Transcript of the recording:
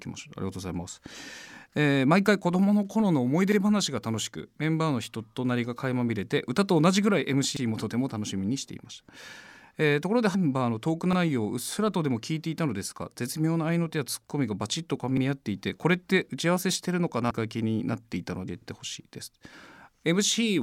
きましたありがとうございますえー、毎回子どもの頃の思い出話が楽しくメンバーの人となりが垣間見れて歌と同じぐらい MC もとても楽しみにしていました。えー、ところでンバーのトーク内容をうっすらとでも聞いていたのですが絶妙な合いの手やツッコミがバチッと噛み合っていてこれって打ち合わせしてるのかな回気になっていたのえてほしいです。MC